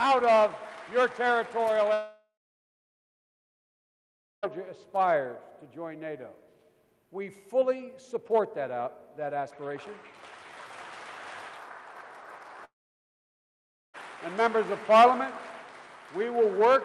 out of your territorial Georgia aspires to join NATO. We fully support that, out, uh, that aspiration. And members of parliament, we will work